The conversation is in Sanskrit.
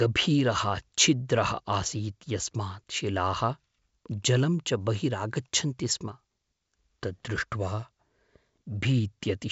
गभीरः छिद्रः आसीत् यस्मात् शिलाः जलं च बहिरागच्छन्ति स्म, तद्दृष्ट्वा भीत्यतिशयः